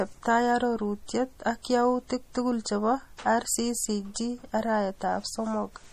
Kikeleptai arorutienyu ak yautik tukul chebo RCCG arap somok.